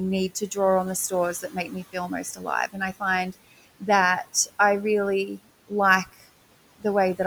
need to draw on the stores that make me feel most alive. And I find that I really like the way that